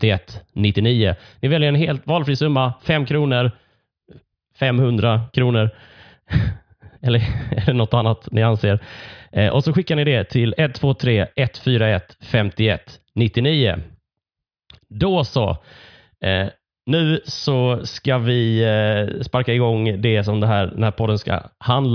51 99. Ni väljer en helt valfri summa, 5 kronor, 500 kronor eller är det något annat ni anser? Eh, och så skickar ni det till 123 141 51 99. Då så. Eh, nu så ska vi eh, sparka igång det som det här, den här podden ska handla